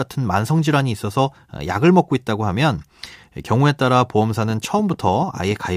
같은 만성질환이 있어서 어, 약을 먹고 있다고 하면 네, 경우에 따라 보험사는 처음부터 아예 가입을